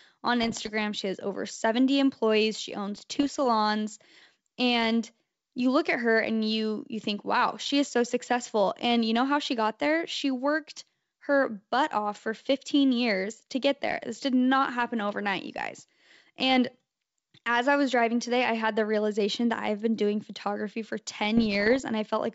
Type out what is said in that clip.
on Instagram. She has over 70 employees. She owns two salons. And you look at her and you you think, wow, she is so successful. And you know how she got there? She worked her butt off for 15 years to get there. This did not happen overnight, you guys. And as I was driving today, I had the realization that I've been doing photography for 10 years and I felt like